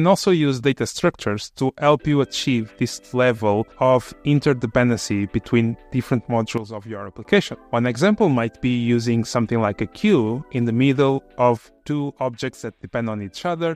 also use data structures to help you achieve this level of interdependency between different modules of your application. One example might be using something like a queue in the middle of two objects that depend on each other other.